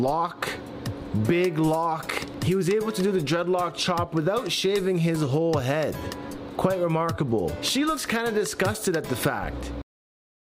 lock, big lock. He was able to do the dreadlock chop without shaving his whole head. Quite remarkable. She looks kind of disgusted at the fact.